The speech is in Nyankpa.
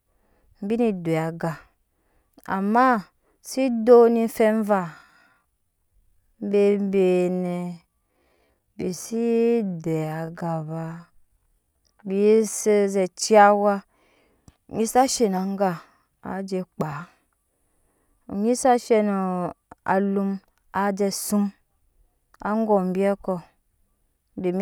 bine doi aga amma se dok ne fe vaa bebe nɛ bise doi aga ba bi set ze ciiya awa anyi sa she n nga aje jɛ kpaa anyi sa she no alum aje sun angom bikodo mi